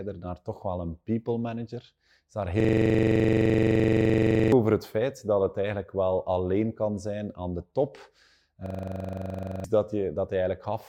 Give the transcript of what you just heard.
naar toch wel een people manager. Is daar heel over het feit dat het eigenlijk wel alleen kan zijn aan de top dat, je, dat hij eigenlijk gaf